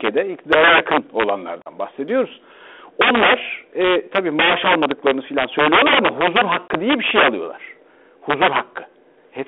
ülkede. İktidara yakın olanlardan bahsediyoruz. Onlar e, tabii maaş almadıklarını filan söylüyorlar ama huzur hakkı diye bir şey alıyorlar. Huzur hakkı.